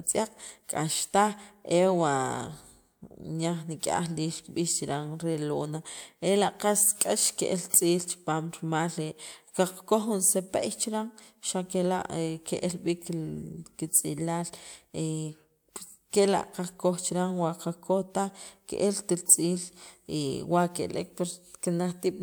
atziyaq' k'ax taaj ewa' nikyaj liix kib'iix chiran re lona ela' qas k'ax keel tziil chipaam rimal ka kaqooj jun sepeey chiran xa kela keel b'iik kitz'ilaal kela ka kaqooj chiran wa' ka kaqooj taj keelt li tziil wa' keleek pues kinajtib'